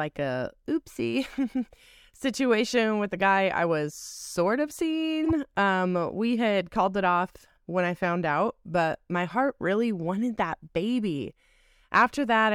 like a oopsie situation with a guy I was sort of seeing. Um, we had called it off when I found out, but my heart really wanted that baby. After that, I